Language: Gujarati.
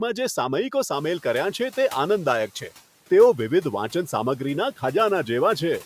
જે સામયિકો સામેલ કર્યા છે તે આનંદદાયક છે. તેઓ વિવિધ વાંચન સામગ્રીનાં ખજાના જેવાં છે.